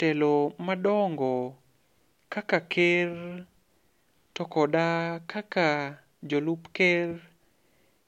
madongo kaka ker to koda kaka jolup ker